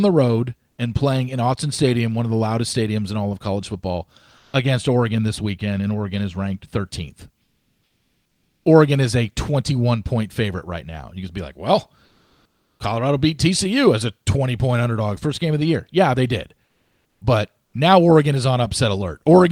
the road and playing in Autzen Stadium, one of the loudest stadiums in all of college football, against Oregon this weekend, and Oregon is ranked 13th. Oregon is a 21 point favorite right now. You could be like, well, Colorado beat TCU as a 20 point underdog first game of the year. Yeah, they did. But now Oregon is on upset alert. Oregon